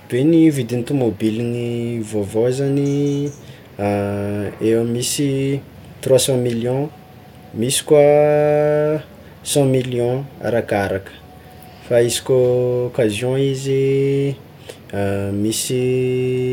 ankapobeny, vidin'ny tômôbiligny vaovao zany, eo amin'ny misy trois cent million misy koa cent million arakaraka fa izy koa occasion izy misy